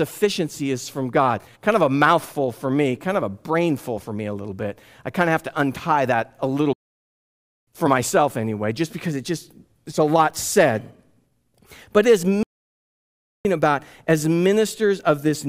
sufficiency is from God. Kind of a mouthful for me, kind of a brainful for me a little bit. I kind of have to untie that a little for myself anyway, just because it just it's a lot said. But as ministers, about as ministers of this